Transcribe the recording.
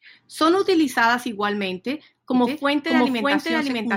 Son utilizadas igualmente como fuente de alimentación